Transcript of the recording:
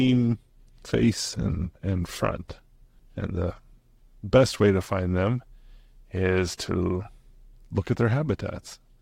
cream face and, and front. And the best way to find them is to look at their habitats.